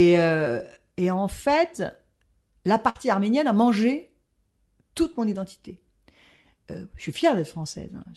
Euh, et, en fait, la partie arménienne a mangé toute mon identité. Euh, je suis fière d'être française, hein.